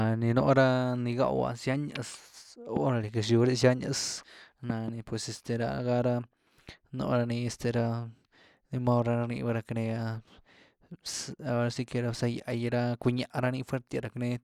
nii núu ra ni gaw’ah zyanias, orale, gëxliw ré, zyanias naa ni pues este ra’ gára, nu ra nii este rá nii máru rni rabá racknee’ah ahora si que rá zbáh gýa’gy ra cuñya’gy ni fuertias racknee